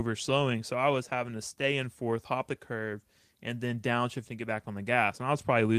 overslowing, so I was having to stay in fourth, hop the curve, and then downshift and get back on the gas, and I was probably